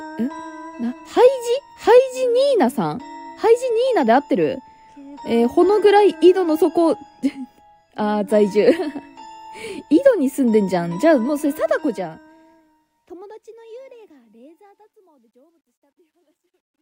ジハイジニーナさんハイジニーナで合ってるえー、ほのぐらい井戸の底あ在住。井戸に住んでんじゃん。じゃあもうそれ貞子じゃん。友達の幽霊がレーザー脱毛で成仏したっていう話を聞い